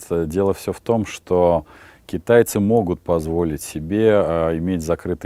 Дело все в том, что китайцы могут позволить себе э, иметь закрытый